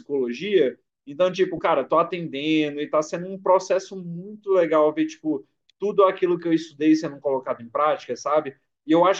psicologia. Então, tipo, cara, tô atendendo e tá sendo um processo muito legal ver, tipo, tudo aquilo que eu estudei sendo colocado em prática, sabe? E eu acho